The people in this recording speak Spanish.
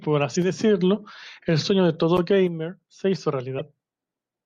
por así decirlo, el sueño de todo Gamer se hizo realidad.